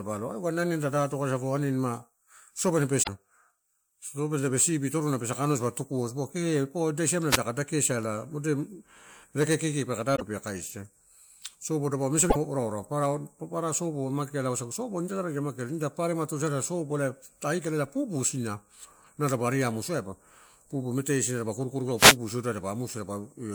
apa aloa, alogani aniani tada atako sada, sosopene pe sosopene tape sibi toruna pe saka ma, anua tadipa torio dipa tukuo, dipaua kee pua ida siamela taka dakiaisala. Mode reke kiki peke dadakia pe kaisia. Sopo dapaua misa ora ora. Papa papara sopo mageala wasagu, sopo ini tara taradia ia mageala. Nida paparemai tuisada sopo ela tarukala ela pupu isina nalo dapa ari amusi aiba. Pupu mete isina dapa kurikuria lago dapa ari amusi are